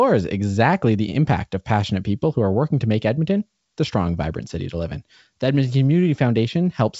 explores exactly the impact of passionate people who are working to make Edmonton the strong, vibrant city to live in. The Edmonton Community Foundation helps